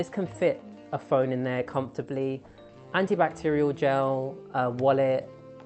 this can fit a phone in there comfortably. Antibacterial gel, a wallet,